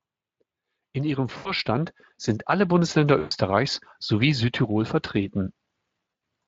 In ihrem Vorstand sind alle Bundesländer Österreichs sowie Südtirol vertreten.